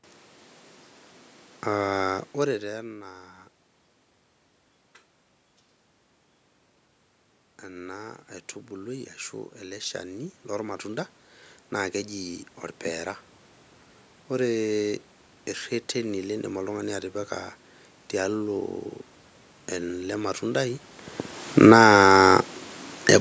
Aa ore taa ena ena aitubului ashu ele shani lormatunda naa keji orpeera. Ore ireteni lindim oltungani atipika tialo ele matundai naa